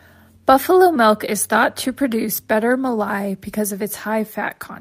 Buffalo milk is thought to produce better malai because of its high fat